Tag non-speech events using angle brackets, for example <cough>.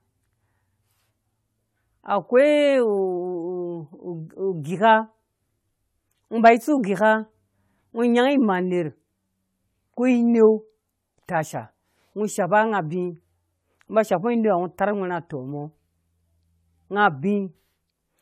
akwai <hesitation> u sika ngɔ ba tsu gika ngɔ nyai imaner ko ineu ngɔ ineu ha ngɔ tarh ughɛra atɔɔ mo nga bi